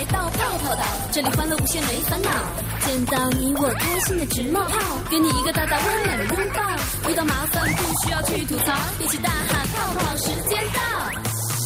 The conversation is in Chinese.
这里欢乐无限没烦恼，见到你我开心的直冒泡，给你一个大大温暖的拥抱。遇到麻烦不需要去吐槽，一起大喊泡泡时间到，